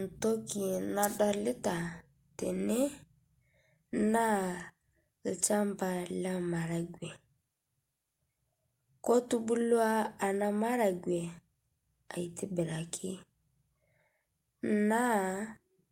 ntoki nadolitaa tenee naa lchampaa le maragwee kotubulua anaa maragwee aitibirkii naa